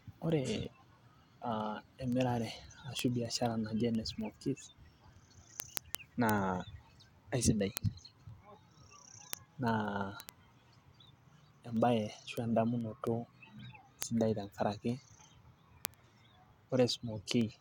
ore aa emirare ashu biashara naji ene smookies. naa aisidai naa ebae ashu edamunoto sidai tenkaraki ore